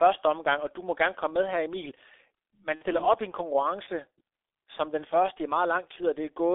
første omgang, og du må gerne komme med her, Emil, man stiller mm. op i en konkurrence som den første i meget lang tid, og det er